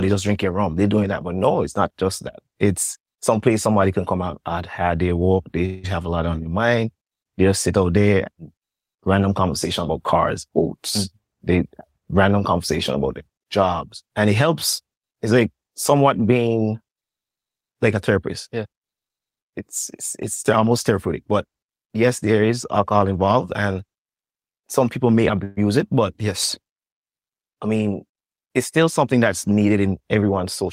just drinking rum. They're doing that." But no, it's not just that. It's some place somebody can come out and had their walk. They have a lot on their mind. They just sit out there, random conversation about cars, boats. Mm-hmm. They random conversation about their jobs, and it helps. It's like somewhat being like a therapist. Yeah. It's, it's, it's almost therapeutic, but yes, there is alcohol involved and some people may abuse it, but yes, I mean, it's still something that's needed in everyone's social